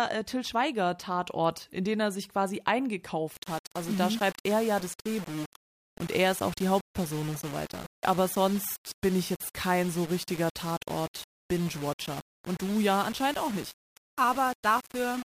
äh, Till Schweiger Tatort, in den er sich quasi eingekauft hat. Also mhm. da schreibt er ja das Drehbuch und er ist auch die Hauptperson und so weiter. Aber sonst bin ich jetzt kein so richtiger Tatort Binge-Watcher und du ja anscheinend auch nicht. Aber dafür